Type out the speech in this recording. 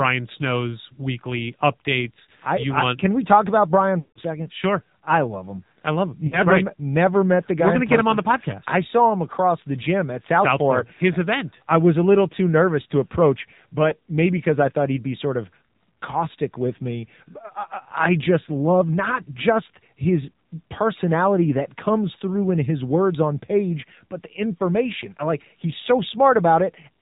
Brian Snow's weekly updates. I, you I, can we talk about Brian second? Sure. I love him. I love him. He's never, great. never met the guy. We're gonna get him on the podcast. I saw him across the gym at Southport. Southport. His event. I was a little too nervous to approach, but maybe because I thought he'd be sort of caustic with me. I just love not just his personality that comes through in his words on page, but the information. Like he's so smart about it